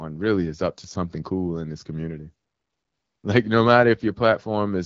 really is up to something cool in this community like no matter if your platform